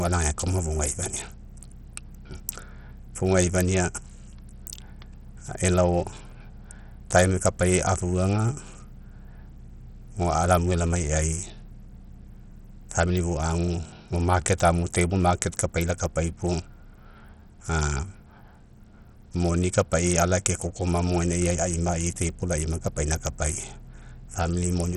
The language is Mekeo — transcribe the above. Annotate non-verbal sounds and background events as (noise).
ala'akaoma, fouga aifania, fouga aifania elao (unintelligible) kapai afuaga. (hesitation) lamue lamai eai. (unintelligible) fou agu. Mo (unintelligible) amu (unintelligible) kapai lakai puo, (hesitation) moni kapai ala kekoko oma, mo ainmai (unintelligible) aima, kapana akapai. (unintelligible) moni